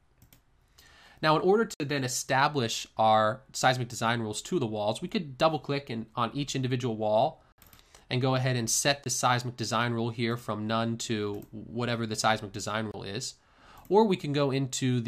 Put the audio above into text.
Now, in order to then establish our seismic design rules to the walls, we could double click in, on each individual wall and go ahead and set the seismic design rule here from none to whatever the seismic design rule is. Or we can go into